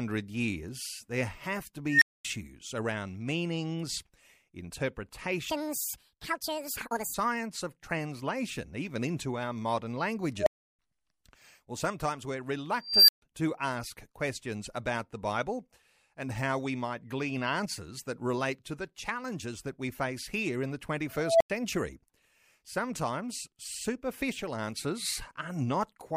years, there have to be issues around meanings, interpretations, cultures, or the science of translation, even into our modern languages. Well, sometimes we're reluctant to ask questions about the Bible and how we might glean answers that relate to the challenges that we face here in the 21st century. Sometimes superficial answers are not